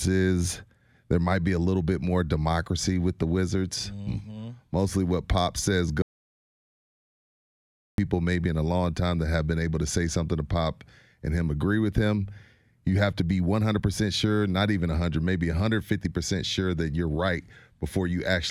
is there might be a little bit more democracy with the Wizards. Mm-hmm. Mostly what Pop says people, maybe in a long time, that have been able to say something to Pop and him agree with him you have to be 100% sure, not even 100, maybe 150% sure that you're right before you actually